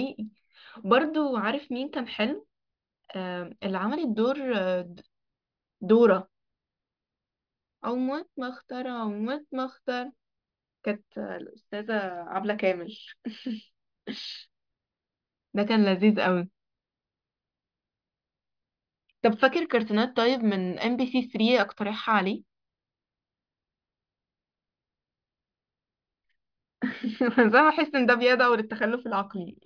حقيقي برضو عارف مين كان حلو آه، اللي عملت دور آه، د- دورة او موت مختار او موت مختار كانت آه، الاستاذة عبلة كامل ده كان لذيذ قوي طب فاكر كرتونات طيب من ام بي سي 3 اقترحها عليك بس انا بحس ان ده بيدعو للتخلف العقلي